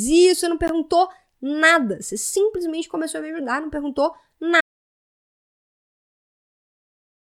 isso, você não perguntou nada. Você simplesmente começou a me ajudar, não perguntou nada.